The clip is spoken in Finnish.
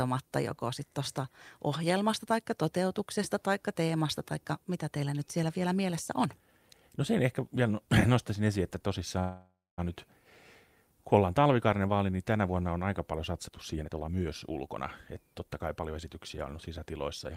kertomatta joko sitten tuosta ohjelmasta, taikka toteutuksesta, taikka teemasta, taikka mitä teillä nyt siellä vielä mielessä on? No sen ehkä vielä no- nostaisin esiin, että tosissaan nyt kun ollaan talvikarnevaali, niin tänä vuonna on aika paljon satsattu siihen, että ollaan myös ulkona. Et totta kai paljon esityksiä on sisätiloissa